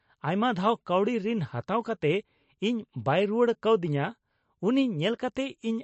ᱟᱭᱢᱟ ᱫᱷᱟᱣ ᱠᱟᱹᱣᱰᱤ ᱨᱤᱱ ᱦᱟᱛᱟᱣ ᱠᱟᱛᱮ ᱤᱧ ᱵᱟᱭ ᱨᱩᱣᱟᱹᱲ ᱠᱟᱹᱣᱫᱤᱧᱟ ᱩᱱᱤ ᱧᱮᱞ ᱠᱟᱛᱮ ᱤᱧ